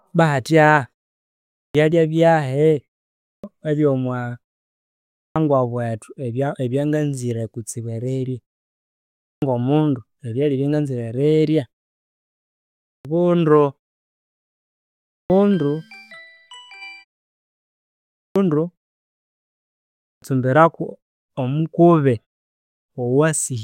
Bwahathya, nibyalya byahi ebyomwa buhangwa bwethu ebyanganzire kutsibu erirya? ngo’mundu, ebyalhya ebya nganzire eirirya obundu. Obundu obundu wamatsumbira kwo mukubi owa